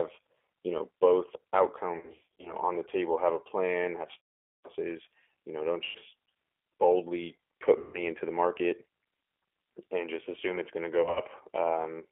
you know, both outcomes, you know, on the table, have a plan, have stop losses, you know, don't just boldly put into the market and just assume it's going to go up. Um,